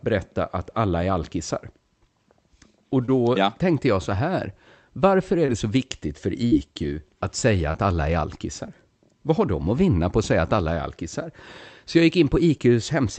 berätta att alla är alkisar. Och då ja. tänkte jag så här, varför är det så viktigt för IQ att säga att alla är alkisar? Vad har de att vinna på att säga att alla är alkisar? Så jag gick in på IQs hemsida